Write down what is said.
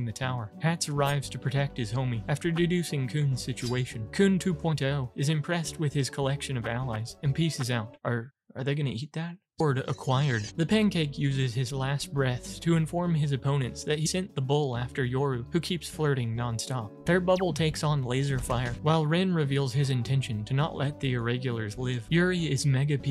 the tower. Hatz arrives to protect his homie after deducing Kun's situation. Kun 2.0 is impressed with his collection of allies and pieces out. Are, are they gonna eat that? Sword acquired. The pancake uses his last breaths to inform his opponents that he sent the bull after Yoru, who keeps flirting non-stop. Their bubble takes on laser fire, while Ren reveals his intention to not let the irregulars live. Yuri is mega